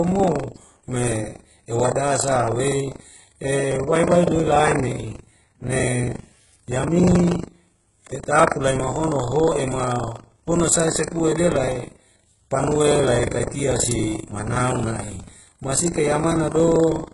lowaomo me ewadasa wei e waii wai duwe laene'i ne yami tetapu laimahono ho'ema hono sai sepue delae'e panue lai kaitia si manaun na i masiki yamana do